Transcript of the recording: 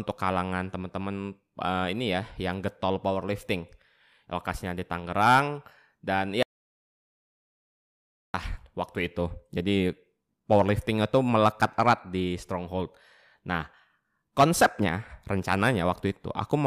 untuk kalangan teman-teman uh, ini ya yang getol powerlifting lokasinya di Tangerang dan ya lah waktu itu. Jadi powerlifting itu melekat erat di Stronghold. Nah konsepnya, rencananya waktu itu aku mau